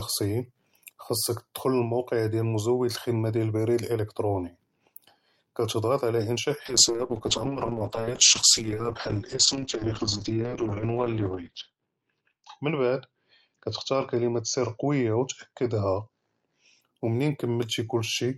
שַּחְצִי, חאצכ תדכּ'ל ללמוּקע דיאל מְזוּוד אלחִ'דְמָה דיאל אלברִיד אלאִכתרוֹנִי, כתדְעַט עלא אינשָא חִסאבּ וּכתעַמֶר אלמֻעטָיַאת אלשַּחְצִיָה בחאל אלאסְם, תארִיך אלאִזְדִיָאד וּלעִנוָאן לִי בּעְ'ית, מןבעד כּתכּתאר כּלִמת סִר קוִיָה ותְאַכְּדהָא, ומן כּמלְתִי כלשי,